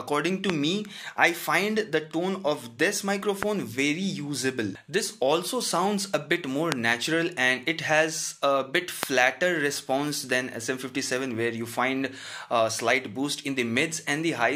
according to me I find the tone of this microphone very usable. This also sounds a bit more natural and it has a bit flatter response than SM57 where you find a slight boost in the mids and the highs